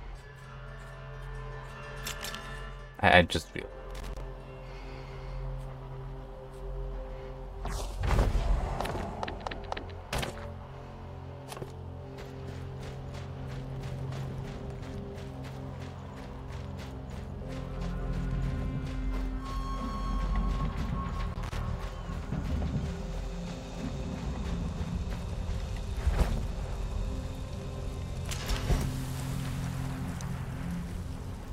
I, I just feel